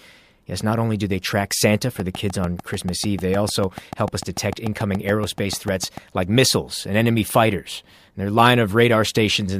Yes, not only do they track Santa for the kids on Christmas Eve, they also help us detect incoming aerospace threats like missiles and enemy fighters. And their line of radar stations in